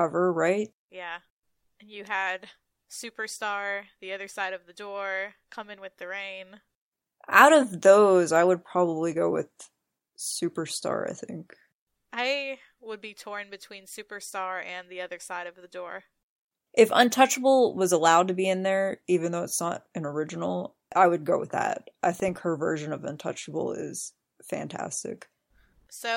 cover, right? Yeah. And you had Superstar, The Other Side of the Door, Coming with the Rain. Out of those, I would probably go with Superstar, I think. I would be torn between Superstar and The Other Side of the Door. If Untouchable was allowed to be in there, even though it's not an original, I would go with that. I think her version of Untouchable is fantastic. So,